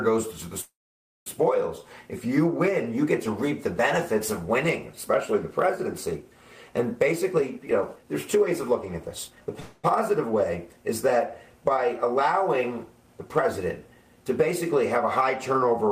goes to the spoils. If you win, you get to reap the benefits of winning, especially the presidency. And basically, you know, there's two ways of looking at this. The positive way is that by allowing the president to basically have a high turnover